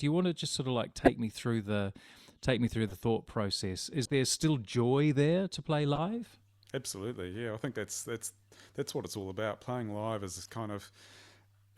you want to just sort of like take me through the take me through the thought process? Is there still joy there to play live? Absolutely, yeah. I think that's that's that's what it's all about. Playing live is kind of